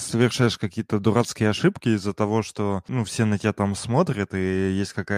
совершаешь какие-то дурацкие ошибки из-за того, что, ну, все на тебя там смотрят, и есть какая-то